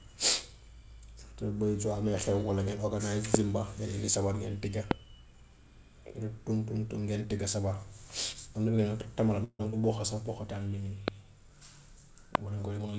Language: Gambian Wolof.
so ba soo amee xew walla ngeen organize simba ngeen indi sabar ngeen tëgga, nga def tung tung tung ngeen tëgg sabar. Am na benn tama la danga boq sa poqotaan bi nii boobu danga ko di mun a